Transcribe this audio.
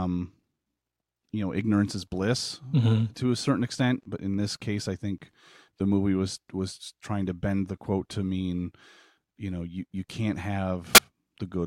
um, you know, ignorance is bliss mm-hmm. to a certain extent. But in this case, I think the movie was was trying to bend the quote to mean, you know, you you can't have the good